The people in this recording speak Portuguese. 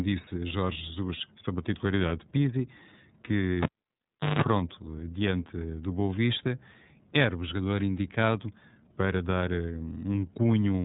disse Jorge Jesus, sob a titularidade de Pizzi, que confronto diante do Boavista era o jogador indicado para dar eh, um cunho